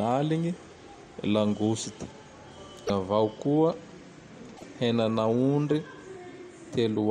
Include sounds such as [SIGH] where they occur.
enin'align, [NOISE] Longoste avao koa, [NOISE] henan'aondry telo